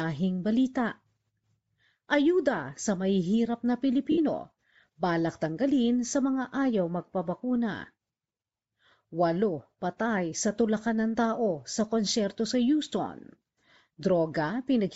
pangunahing balita, Ayuda sa mahihirap na Pilipino, balak tanggalin sa mga ayaw magpabakuna. Walo patay sa tulakan ng tao sa konsyerto sa Houston. Droga